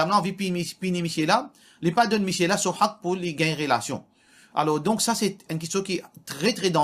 là, on vit pini là les pas de miché-là sont hak pour les gains relations Alors donc, ça c'est une question qui est très très